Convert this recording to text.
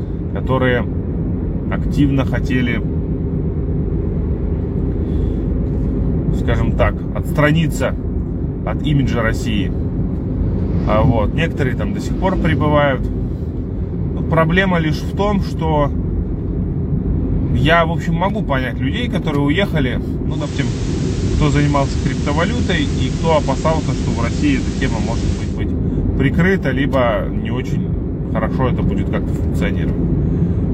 которые активно хотели, скажем так, отстраниться от имиджа России. А вот некоторые там до сих пор пребывают проблема лишь в том, что я, в общем, могу понять людей, которые уехали, ну, допустим, кто занимался криптовалютой и кто опасался, что в России эта тема может быть прикрыта, либо не очень хорошо это будет как-то функционировать.